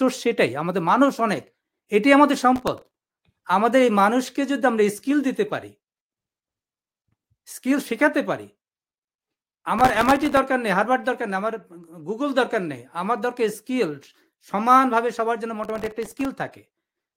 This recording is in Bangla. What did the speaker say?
সেটাই আমাদের মানুষ অনেক এটি আমাদের সম্পদ আমাদের এই মানুষকে যদি আমরা স্কিল দিতে পারি স্কিল শেখাতে পারি আমার এমআইটি দরকার নেই হারবার দরকার নেই আমার গুগল দরকার নেই আমার দরকার স্কিল সমানভাবে সবার জন্য মোটামুটি একটা স্কিল থাকে